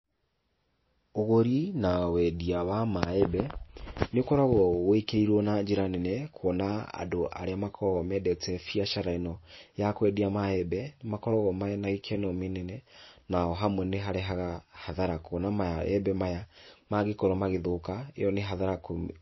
Ũgũri na wendia wa maembe, nĩũkoragwo wĩkĩrĩirwo na njĩra nene, kuona arĩa makoragwo mendete biacara ĩno ya kwendia maembe nĩmakoragwo mena gĩkeno mĩnene. Nao hamwe nĩharega hathara kuona maembe maya mngĩkorwo magĩthũka, ĩyo nĩ hathara